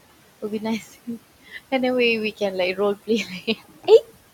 will be nice by the way we can like role play like eh